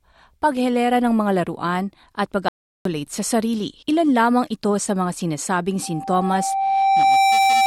paghelera ng mga laruan at pag-isolate sa sarili. Ilan lamang ito sa mga sinasabing sintomas ng Autism